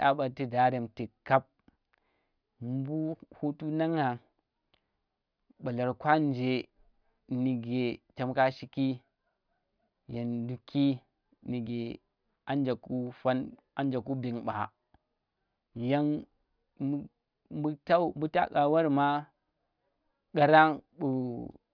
ɗa mba tu darem tu̱k kap mbu hutu nang ngang, ɓalar kwa nje nuge chem ka shiki, ye nduki, nuge a nje ku fam a nje ku bin ɓa yan mbu ta qu warma qura ɓu̱